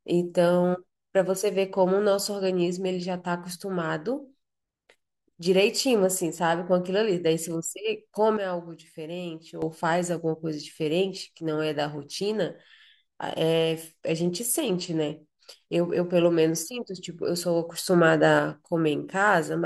Então, para você ver como o nosso organismo ele já está acostumado direitinho, assim, sabe? Com aquilo ali. Daí, se você come algo diferente ou faz alguma coisa diferente que não é da rotina é, a gente sente, né? Eu, eu pelo menos sinto, tipo, eu sou acostumada a comer em casa,